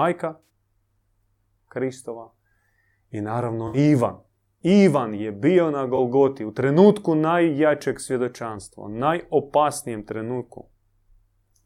majka Kristova i naravno Ivan. Ivan je bio na Golgoti u trenutku najjačeg svjedočanstva, najopasnijem trenutku.